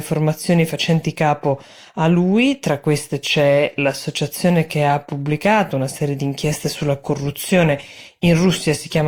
formazioni facenti capo a lui, tra queste c'è l'associazione che ha pubblicato una serie di inchieste sulla corruzione in Russia, si chiama